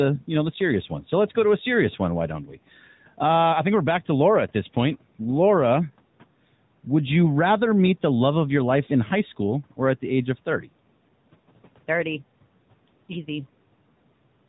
the you know the serious ones. So let's go to a serious one. Why don't we? Uh, I think we're back to Laura at this point. Laura, would you rather meet the love of your life in high school or at the age of thirty? Thirty, easy.